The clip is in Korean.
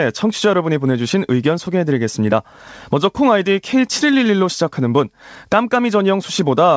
청취자 여러분이 보내주신 의견 소개해드리겠습니다. 먼저 콩 아이디 K7111로 시작하는 분, 깜깜이 전형 수시보다